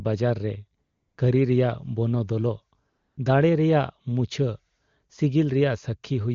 ᱵᱟᱡᱟᱨ ᱨᱮ ᱠᱟᱹᱨᱤ ᱨᱮᱭᱟᱜ ᱵᱚᱱᱚᱫᱚᱞᱚᱜ ᱫᱟᱲᱮ ᱨᱮᱭᱟᱜ ᱢᱩᱪᱷᱟᱹᱜ ᱥᱤᱜᱤᱞ ᱨᱮᱭᱟᱜ ᱥᱟᱹᱠᱠᱷᱤ